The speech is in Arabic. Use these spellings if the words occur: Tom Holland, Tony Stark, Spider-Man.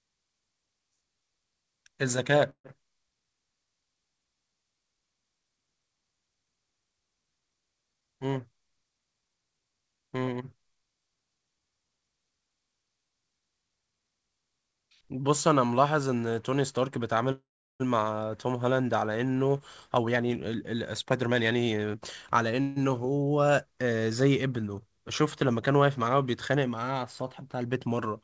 الذكاء امم بص انا ملاحظ ان توني ستارك بيتعامل مع توم هولاند على انه او يعني ال- ال- سبايدر مان يعني آه، على انه هو آه، زي ابنه شفت لما كان واقف معاه وبيتخانق معاه على السطح بتاع البيت مرة